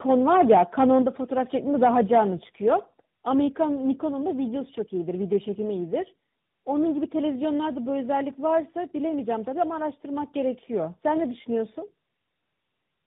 Nikon var ya Canon'da fotoğraf çektiğinde daha canlı çıkıyor. Ama Nikon, Nikon'un da videosu çok iyidir. Video çekimi iyidir. Onun gibi televizyonlarda bu özellik varsa bilemeyeceğim tabii ama araştırmak gerekiyor. Sen ne düşünüyorsun?